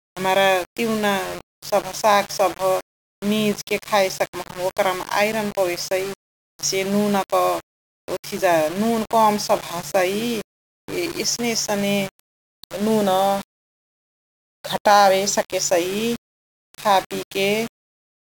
हमरा तिउना सभ साग सभ निझ के खाइ सकबहु ओकर मा आइरन पवेसइ हसे नुना क ओथिजा नुन कम सभ हसइ । एसने एसने नुना घटावे सके सइ खापी के